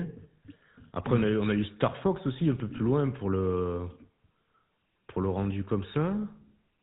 Après, mm. on a, eu, Star Fox aussi, un peu plus loin, pour le, pour le rendu comme ça.